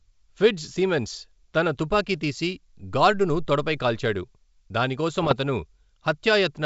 Fitzsimmons తన తుపాకీ తీసి, గార్డును తొడపై కాల్చాడు, దాని కోసం అతను హత్యాయత్నానికి